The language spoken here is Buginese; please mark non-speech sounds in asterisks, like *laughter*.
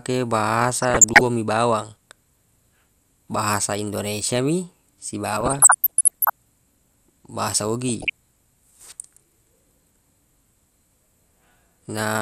bahasa dua mi bawang bahasa indonesia mi sibawa bahasa ogi *hesitation* na